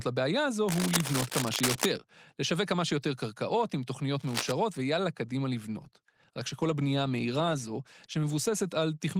לבעיה הזו הוא לבנות כמה שיותר. לשווק כמה שיותר קרקעות עם תוכניות מאושרות ויאללה, קדימה לבנות. רק שכל הבנייה המהירה הזו, שמבוססת על תכנון